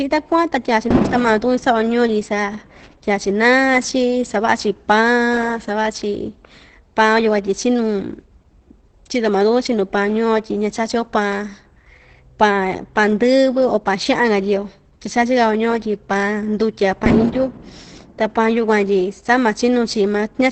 ita kuan ta tyaa‑chi nuu‑chi tama kuñu saꞌa‑yo ñuu‑yo tyi saa tyaa‑chi naa‑chi savaꞌa‑chi paa savaꞌa‑chi paao yukuan tyi chinu chito maayo tukuñu chinu paa ñuuo tyi ñachachi‑yo paan paan paan ndɨvɨ o pan xaꞌan katyi‑yo cha‑chachika‑yo ñuuo tyi paan ndutya paan indyu ta paan yukuan tyi sama chinu‑chi maa